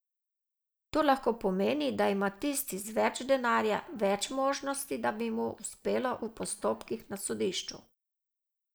To lahko pomeni, da ima tisti z več denarja več možnosti, da mu bo uspelo v postopkih na sodišču.